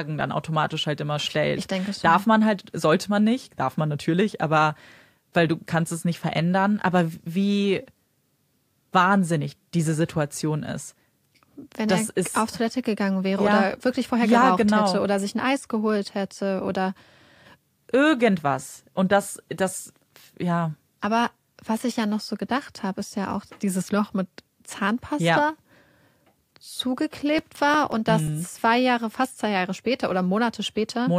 dann automatisch halt immer stellt. Ich denke schon. Darf man halt, sollte man nicht, darf man natürlich, aber weil du kannst es nicht verändern. Aber wie wahnsinnig diese Situation ist wenn das er ist, auf Toilette gegangen wäre ja, oder wirklich vorher geraucht genau. hätte oder sich ein Eis geholt hätte oder irgendwas. Und das, das, ja. Aber was ich ja noch so gedacht habe, ist ja auch dieses Loch mit Zahnpasta. Ja zugeklebt war und das mhm. zwei Jahre, fast zwei Jahre später oder Monate später,